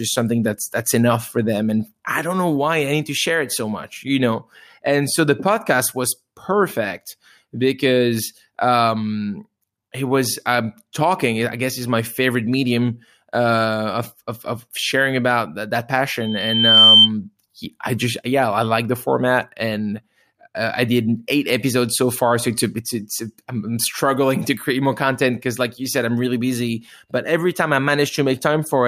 just something that's that's enough for them and I don't know why I need to share it so much, you know. And so the podcast was perfect because um it was I'm um, talking I guess is my favorite medium uh, of, of, sharing about that, that passion. And um, I just yeah, I like the format, and uh, I did eight episodes so far. So it's a, it's, it's a, I'm struggling to create more content because, like you said, I'm really busy. But every time I manage to make time for